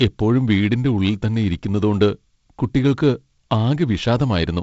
എപ്പോഴും വീടിന്റെ ഉള്ളിൽ തന്നെ ഇരിക്കുന്നതോണ്ട് കുട്ടികൾക്ക് ആകെ വിഷാദമായിരുന്നു